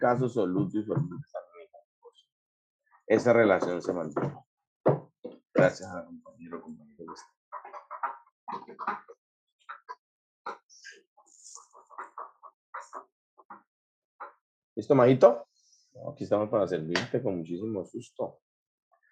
caso, soluto y soluble están Esa relación se mantiene. Gracias a compañero compañero. Este. ¿Listo, Majito? Aquí estamos para servirte con muchísimo susto.